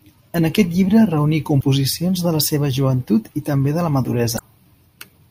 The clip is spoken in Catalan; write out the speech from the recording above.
En aquest llibre reuní composicions de la seva joventut i també de la maduresa.